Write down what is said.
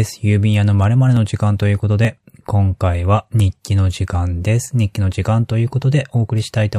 す。郵便屋の〇〇の時間ということで、今回は日記の時間です。日記の時間ということでお送りしたいと